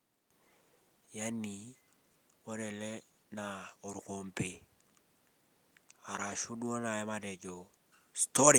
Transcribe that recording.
ore ele naa olkompe ashuu store